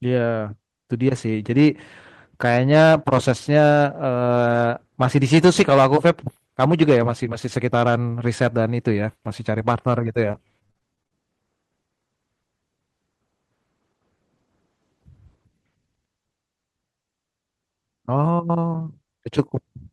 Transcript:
Iya, itu dia sih. Jadi Kayaknya prosesnya eh, masih di situ sih kalau aku Feb. Kamu juga ya masih masih sekitaran riset dan itu ya, masih cari partner gitu ya. Oh, udah cukup.